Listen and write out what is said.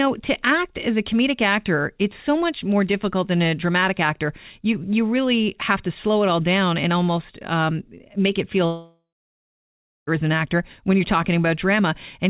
know, to act as a comedic actor, it's so much more difficult than a dramatic actor. You, you really have to slow it all down and almost um, make it feel as an actor when you're talking about drama. And